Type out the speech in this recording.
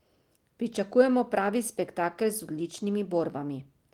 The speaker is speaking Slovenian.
Pričakujemo pravi spektakel z odličnimi borbami.